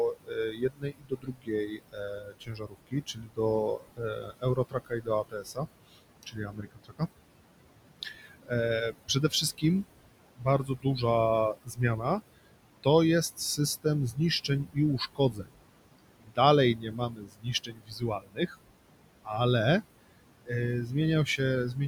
yy, jednej i do drugiej yy, ciężarówki, czyli do Eurotraka i do ATS-a, czyli American Trucka. przede wszystkim bardzo duża zmiana to jest system zniszczeń i uszkodzeń. Dalej nie mamy zniszczeń wizualnych, ale e, zmieniał się, zmienił